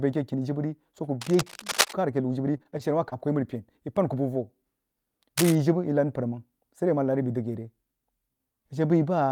keh kini jibə ri swoh a kuh bəg khad a keh liu jibə ri a shər a wah khab ri a məripen yi pahn kuh bəg voh buh yi jibə yi lahd npər mang saidai amah yi bəi dəg ye re a she bəg yi bah